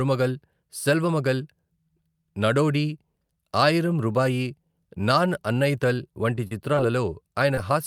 మరుమగల్, సెల్వ మగల్, నడోడి, ఆయిరం రూబాయి, నాన్ అన్నయితల్ వంటి చిత్రాలలో ఆయన